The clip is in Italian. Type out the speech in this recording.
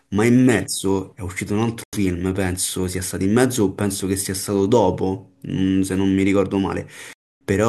ma in mezzo è uscito un altro film, penso sia stato in mezzo o penso che sia stato dopo, mm, se non mi ricordo male. Però